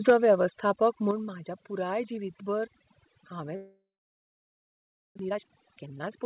तुजो वेवस्थापक म्हूण म्हज्या पुराय जिवीतभर, हांवें निराश केन्नाच